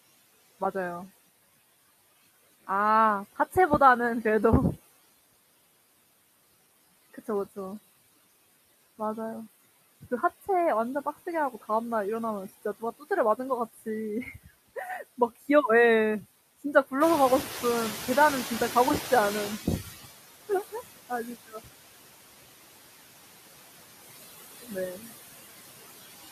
맞아요. 아, 하체보다는 그래도. 그쵸, 그쵸. 맞아요. 그 하체 완전 빡세게 하고 다음날 일어나면 진짜 누가 두드려 맞은 것 같이 막 기어, 예. 진짜 굴러서 가고 싶은, 계단은 진짜 가고 싶지 않은. 아시죠? 네.